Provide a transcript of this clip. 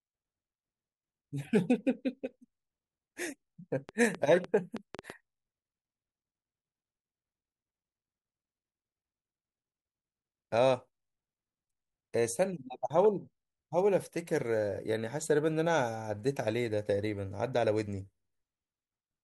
أيوة. اه آه، استنى أنا بحاول بحاول افتكر آه، يعني حاسس تقريبا ان انا عديت عليه ده تقريبا عدى على ودني